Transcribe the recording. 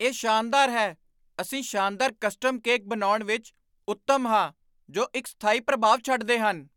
ਇਹ ਸ਼ਾਨਦਾਰ ਹੈ! ਅਸੀਂ ਸ਼ਾਨਦਾਰ ਕਸਟਮ ਕੇਕ ਬਣਾਉਣ ਵਿੱਚ ਉੱਤਮ ਹਾਂ ਜੋ ਇੱਕ ਸਥਾਈ ਪ੍ਰਭਾਵ ਛੱਡਦੇ ਹਨ।